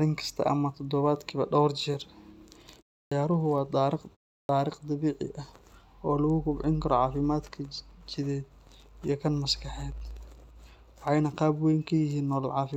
kasta ama toddobaadkiiba dhowr jeer. Ciyaaruhu waa dariiq dabiici ah oo lagu kobcin karo caafimaadka jidheed iyo kan maskaxeed, waxayna qayb weyn ka yihiin